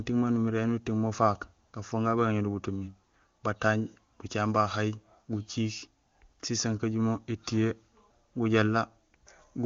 muting maan umiré éni uting mo ufaak, gafooŋ gagu béŋaño do butumi: batanj, bucaŋéén bahay, gijiik, sisankajumo, étiyee, gujééla,